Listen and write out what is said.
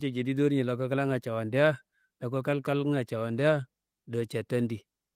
jedi dowo nja loku klanga cafandea, loku kalkalnga cafandea do catandi,